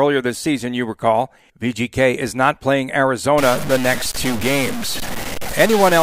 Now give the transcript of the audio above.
earlier this season, you recall. VGK is not playing Arizona the next two games. Anyone